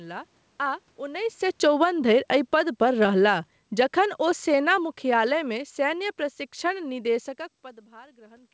बनलाह आ उन्नैस सए चौबन धरि एहि पद पर रहलाह जखन ओ सेना मुख्यालयमे सैन्य प्रशिक्षण निदेशकक पदभार ग्रहण कयलाह।